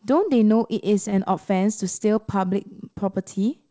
don't they know it is an offence to steal public property